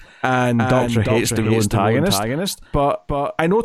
And Doctor hates the real antagonist. But